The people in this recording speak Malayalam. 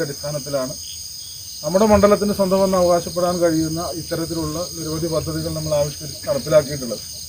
അടിസ്ഥാനത്തിലാണ് നമ്മുടെ മണ്ഡലത്തിന് സ്വന്തമെന്ന് അവകാശപ്പെടാൻ കഴിയുന്ന ഇത്തരത്തിലുള്ള നിരവധി പദ്ധതികൾ നമ്മൾ ആവിഷ്കരിച്ച് നടപ്പിലാക്കിയിട്ടുള്ളത്